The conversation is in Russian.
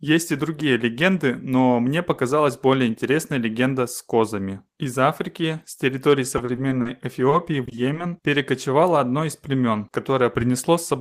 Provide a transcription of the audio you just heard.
Есть и другие легенды, но мне показалась более интересная легенда с козами. Из Африки, с территории современной Эфиопии в Йемен, перекочевало одно из племен, которое принесло с собой